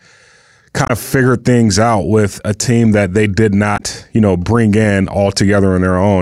kind of figure things out with a team that they did not, you know, bring in all together on their own.